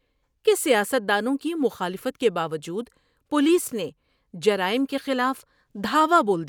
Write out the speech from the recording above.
کہ سیاست دانوں کی مخالفت کے باوجود پولیس نے جرائم کے خلاف دھاوا بول